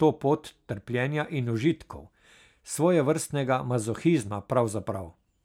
to pot trpljenja in užitkov, svojevrstnega mazohizma pravzaprav.